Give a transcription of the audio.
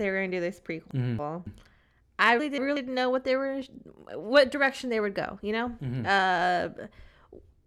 they were gonna do this prequel, mm-hmm. I really didn't know what they were, what direction they would go. You know, mm-hmm. uh,